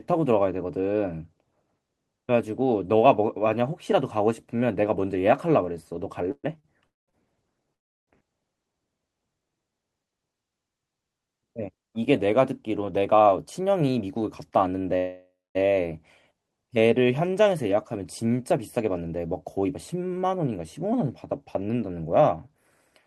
타고 들어가야 되거든. 그래가지고 너가 뭐, 만약 혹시라도 가고 싶으면 내가 먼저 예약하려고 그랬어. 너 갈래? 네. 이게 내가 듣기로 내가 친형이 미국을 갔다 왔는데 걔를 현장에서 예약하면 진짜 비싸게 받는데 막 거의 막 10만 원인가 15만 원 받아 받는다는 거야.